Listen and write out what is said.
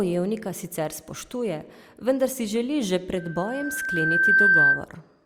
Sobojevnika sicer spoštuje, vendar si želi že pred bojem skleniti dogovor.